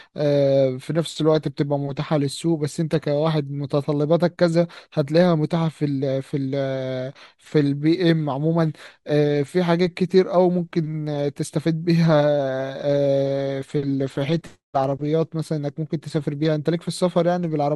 آه، في نفس الوقت بتبقى متاحه للسوق بس انت كواحد متطلباتك كذا هتلاقيها متاحه في ال في ال في البي ام عموما آه، في حاجات كتير أوي ممكن آه، تستفيد بيها آه، في ال- في حتة العربيات مثلا انك ممكن تسافر بيها انت ليك في السفر يعني بالعربيات